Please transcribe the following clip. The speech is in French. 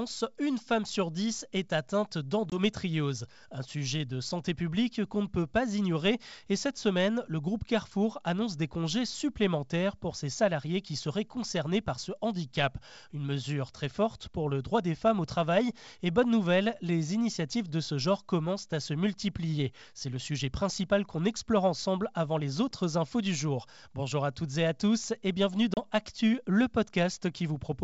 une femme sur dix est atteinte d'endométriose, un sujet de santé publique qu'on ne peut pas ignorer, et cette semaine, le groupe Carrefour annonce des congés supplémentaires pour ses salariés qui seraient concernés par ce handicap, une mesure très forte pour le droit des femmes au travail, et bonne nouvelle, les initiatives de ce genre commencent à se multiplier. C'est le sujet principal qu'on explore ensemble avant les autres infos du jour. Bonjour à toutes et à tous, et bienvenue dans Actu, le podcast qui vous propose